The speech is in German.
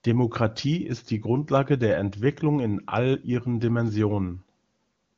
Demokratie ist die Grundlage der Entwicklung in all ihren Dimensionen.